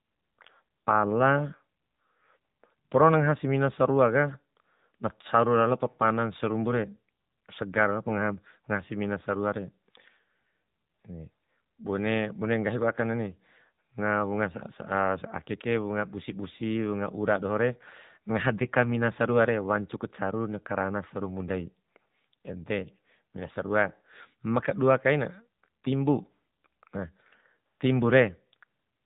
pala, porona ngahasi mina saruaka na caru lalop panan sarumbure, segar lalop ngaham ngahasi mina saruare. Bune bune nggahi ku akanani akeke wunga busi busi wunga ura dohore, ngaha deka mina sarua re wancuku caruna karana sarumbu ndai, ede mina sarua. Ma kadua kaina timbun timbure.